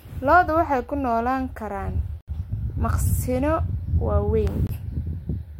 Lo'du waxay ku noolaan karaan maqsinno waaweyn.